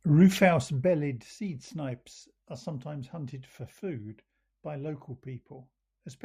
Rufous-bellied seedsnipes are sometimes hunted for food by local people,